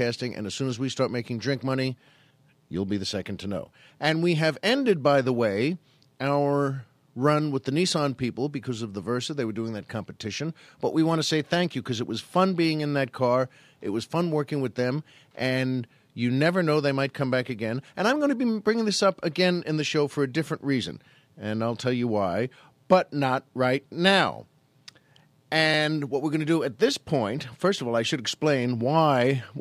Broadcasting. And as soon as we start making drink money, You'll be the second to know. And we have ended, by the way, our run with the Nissan people because of the Versa. They were doing that competition. But we want to say thank you because it was fun being in that car. It was fun working with them. And you never know, they might come back again. And I'm going to be bringing this up again in the show for a different reason. And I'll tell you why, but not right now. And what we're going to do at this point, first of all, I should explain why.